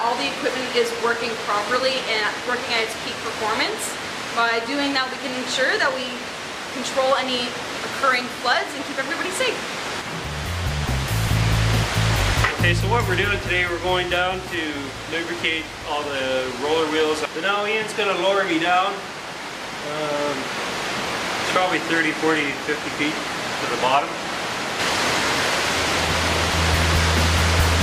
all the equipment is working properly and working at its peak performance. By doing that, we can ensure that we control any occurring floods and keep everybody safe. Okay, so what we're doing today, we're going down to lubricate all the roller wheels. So now Ian's going to lower me down. Um, it's probably 30, 40, 50 feet to the bottom.